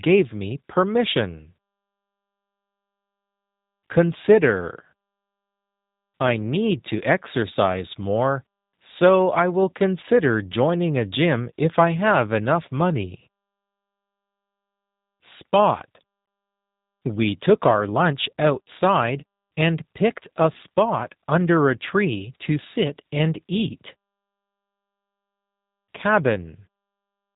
gave me permission. Consider. I need to exercise more, so I will consider joining a gym if I have enough money. Spot. We took our lunch outside and picked a spot under a tree to sit and eat. Cabin